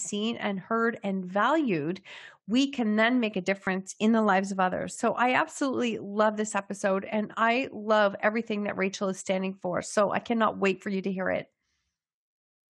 seen and heard and valued, we can then make a difference in the lives of others. So, I absolutely love this episode and I love everything that Rachel is standing for. So, I cannot wait for you to hear it.